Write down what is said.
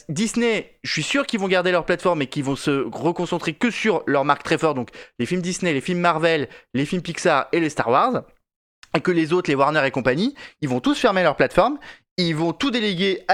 que Disney, je suis sûr qu'ils vont garder leur plateforme et qu'ils vont se reconcentrer que sur leur marque très donc les films Disney, les films Marvel, les films Pixar et les Star Wars, et que les autres, les Warner et compagnie, ils vont tous fermer leur plateforme, ils vont tout déléguer à